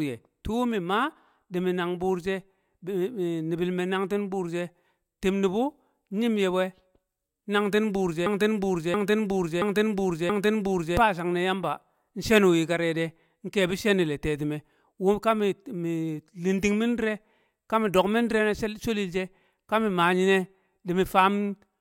ye tu̱ mi ma dimi nang bu̱r she̱ ti̱b ni bi̱l me̱ nang ti̱n bu̱r she̱, ti̱b nu̱bu̱ nyi̱mye̱ bwe̱ nang ti̱n buu̱r she̱ fa a chang ne yamba nshe̱ nu̱ wu̱ yi̱kar ye̱de̱ nke̱bi̱ she̱ni be tetime wu kami lin ting min di̱re̱ ka mi do̱ku̱mịn di̱re̱ na so̱li̱l she̱ ka mi̱ ma nyie di mi fam